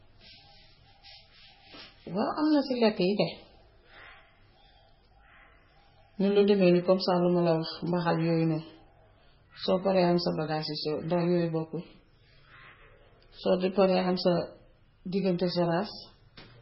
Waaw am na si lekk yi kay. Muy yu deme ni comme ça yi ma la wax mbaxal yooyu noonu. Soo paree am sa bagaas yu sew ndax yooyu bokkul. Soo ci paree am sa diggante soraas